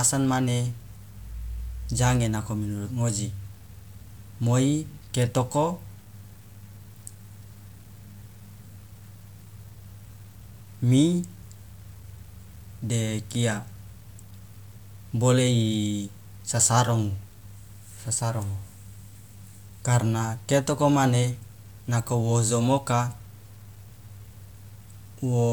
mane jange nako menurut ngoji moi ketoko mi de kia bole isasarongo sasarongo karna ketoko mane nako wojomoka wo